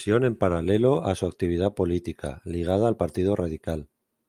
en paralelo a su actividad política, ligada al Partido Radical.